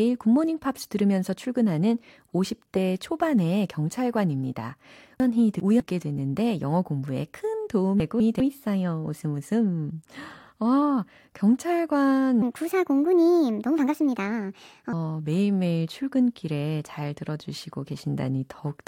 굿모닝 팝스 들으면서 출근하는 50대 초반의 경찰관입니다. 우연히 듣게 됐는데 영어 공부에 큰 도움이 되고 있어요. 웃음 웃음. 와, 아, 경찰관 9409님, 너무 반갑습니다. 어, 매일매일 출근길에 잘 들어주시고 계신다니 더욱더